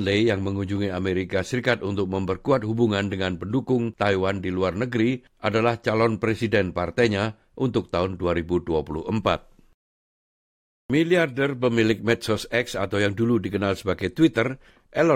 Lei yang mengunjungi Amerika Serikat untuk memperkuat hubungan dengan pendukung Taiwan di luar negeri adalah calon presiden partainya untuk tahun 2024. Miliarder pemilik medsos X atau yang dulu dikenal sebagai Twitter, Elon